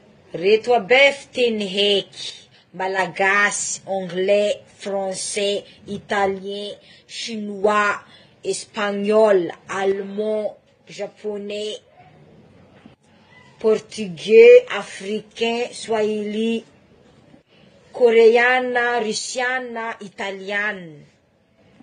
Ireto aby fiteny haiky: malagasy, anglais, franse, italien, chinois, espagniola, aleman, japoné portigé, afrikain, swahily, koreanina, rusianina, italianina.